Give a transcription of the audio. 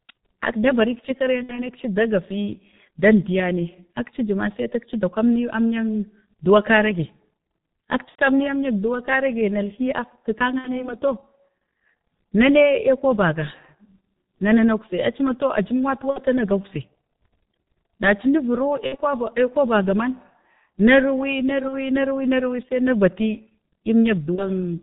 na barkci karenane akci dagefi, dan diyanai, akci ji man se akci da kamniyu amyak duwak karage, akci kamniyu amyak duwak karaje nalhi əf kəkannane to, na ne aukobaga, na ne nakzai, aci ma to, a jim wata, wata na gagzai, daci nu viru aiko, a aiko baga man, na vuwi, na vuwi na vuwi, na vuwi se na bati əmyak duywan